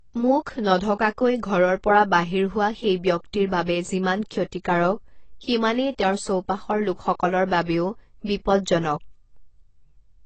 মুখ নঢকাকৈ ঘৰৰ পৰা বাহিৰ হোৱা সেই ব্যক্তিৰ বাবে যিমান ক্ষতিকাৰক, সিমানেই তেওঁৰ চৌপাশৰ লোকসকলৰ বাবেও বিপজ্জনক।